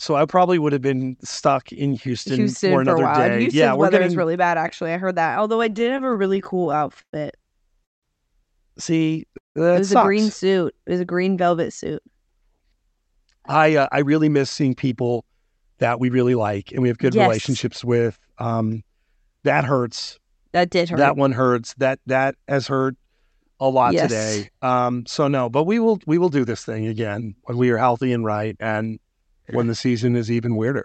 so I probably would have been stuck in Houston, Houston for another for a while. day. Houston's yeah, weather getting... is really bad. Actually, I heard that. Although I did have a really cool outfit. See, it was sucks. a green suit. It was a green velvet suit. I uh, I really miss seeing people that we really like and we have good yes. relationships with. Um, that hurts. That did hurt. That one hurts. That that has hurt a lot yes. today. Um, so no, but we will we will do this thing again when we are healthy and right, and when the season is even weirder.